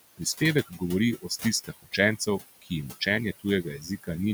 Prispevek govori o stiskah učencev, ki jim učenje tujega jezika ni